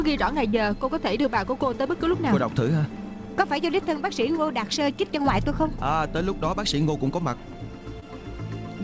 ghi rõ ngày giờ cô có thể đưa bà của cô tới bất cứ lúc nào cô đọc thử ha có phải do đích thân bác sĩ ngô đặt sơ chích cho ngoại tôi không à tới lúc đó bác sĩ ngô cũng có mặt